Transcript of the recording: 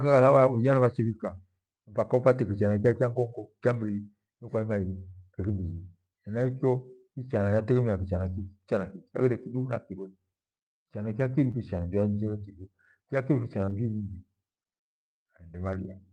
vitaja bhachibhika thashiga kicha nua kya ngonjo kya mri henakiyo ichana yategemea kcihara kiki ghaghire kidu na kirwe kia kidu kichichana njwii nyingi ndemalia.